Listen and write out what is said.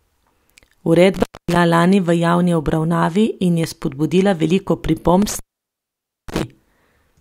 Uredba bila lani v javni obravnavi in je spodbudila veliko pripomb